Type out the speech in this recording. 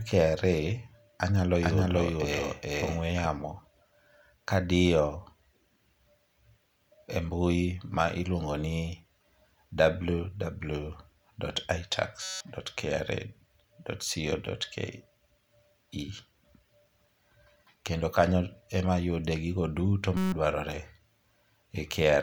KRA anylo yudo e ong'we yamo kadiyo e mbui ma iluongo ni "ww.itax.kra.co.ke". Kendo kanyo emayude gigo duto madwarore e KRA